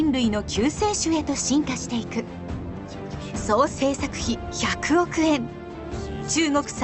類の救世主へと進化していく総制作費100億円中国最